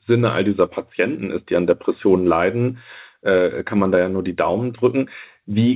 Sinne all dieser Patienten ist, die an Depressionen leiden, äh, kann man da ja nur die Daumen drücken. Wie